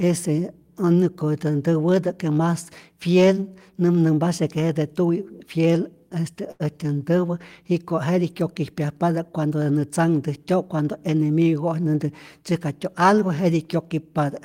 este unico äjtyä ntäwätä que mas fiel, nämnämpasye que jete tuwi' fiel, este äjtyä ntäwä jiko' jetij kyokijpyajpatä cuandodä nä tzanhtäjtyo', cuando enemigo' näntä tzyäjkatyo' algo jetij kyokip'patä,